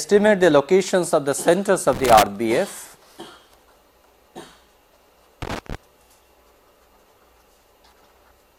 estimate the locations of the centers of the RBF